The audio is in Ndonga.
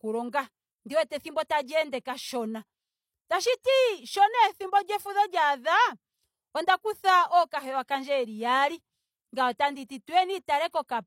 longa. Ndi wete ethimbo tali ende kashona. Tashiti sho nee ethimbo lyefudho lyaadha. onda kutha ookahewa kandje yeli yaali. Ngame otandi ti ituyeni utale kokapale.